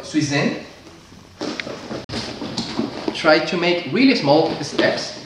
Zuizen, try to make really small steps,